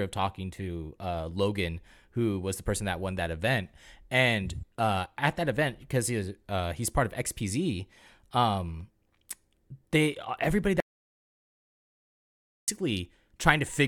of talking to uh, logan who was the person that won that event and uh, at that event because he is uh, he's part of xpz um, they uh, everybody that basically trying to figure